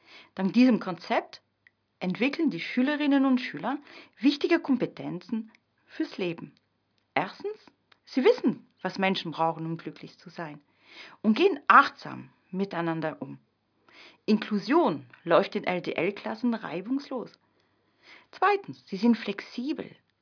Dank diesem Konzept entwickeln die Schülerinnen und Schüler wichtige Kompetenzen fürs Leben. Erstens, sie wissen, was Menschen brauchen, um glücklich zu sein und gehen achtsam miteinander um. Inklusion läuft in LDL-Klassen reibungslos. Zweitens, sie sind flexibel